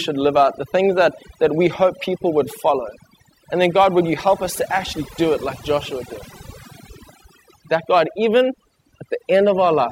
should live out, the things that, that we hope people would follow. And then God, would you help us to actually do it like Joshua did? That God, even at the end of our lives